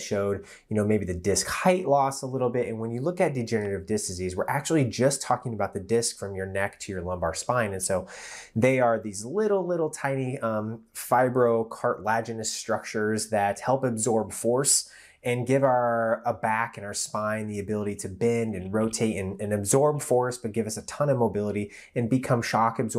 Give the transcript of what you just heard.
showed, you know, maybe the disc height loss a little bit. And when you look at degenerative disc disease, we're actually just talking about the disc from your neck to your lumbar spine. And so they are these little, little tiny um, fibrocartilaginous structures that help absorb force and give our back and our spine the ability to bend and rotate and, and absorb force, but give us a ton of mobility and become shock